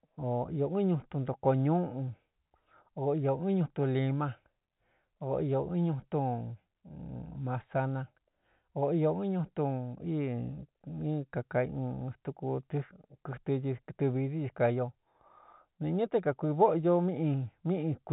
o iō ɨɨn ñutun ntoko ñuúꞌu o iō ɨn ñutu limá o iō ɨn ñuu túu masana o iō ɨɨn ñúu tu í kakaɨn tuku ɨkɨtɨ ɨtɨvi dií i ka io ne ñɨ te kakuī vóꞌo io míꞌi míꞌi